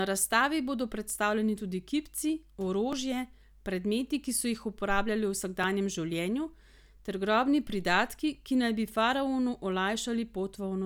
razstavi bodo predstavljeni tudi kipci, orožje, predmeti, ki so jih uporabljali v vsakdanjem življenju, ter grobni pridatki, ki naj bi faraonu olajšali pot v